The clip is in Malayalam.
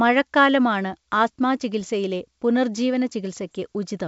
മഴക്കാലമാണ് ആസ്ത്മാചികിത്സയിലെ പുനർജീവനചികിത്സക്ക് ഉചിതം